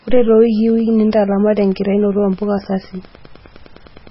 Ore too wikii uni, ntalama tenkitainoto oo mpuka sasin.